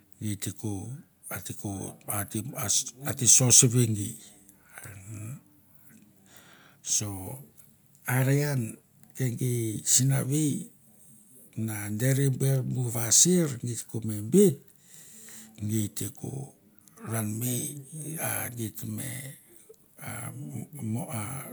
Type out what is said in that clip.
gei te ko, ate ko bat a ate sos ve gei. So are an ke gei sinavei na dere ber bu vaser geit ko me bet, gei te ko ranmei a git me